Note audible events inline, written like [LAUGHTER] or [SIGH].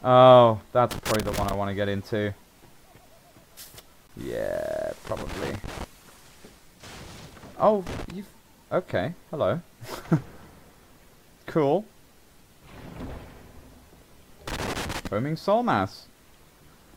Oh, that's probably the one I want to get into. Yeah, probably. Oh, you... Okay, hello. [LAUGHS] cool. Homing soul mass.